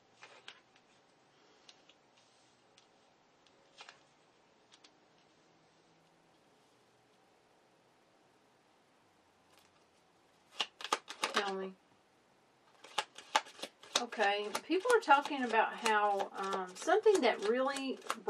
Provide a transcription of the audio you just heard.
tell me. Okay, people are talking about how um, something that really